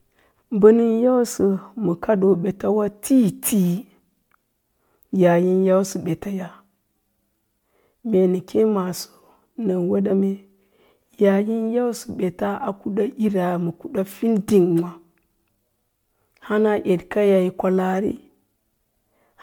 Bə nən yausə ma kaɗoo ɓetawa tiiti yaa yin yausə ɓetaya, mae nə kéé maaso, yaa yin yausə ɓeta a kuɗa'ira fiding yá hana eɗkaya yi kwalaari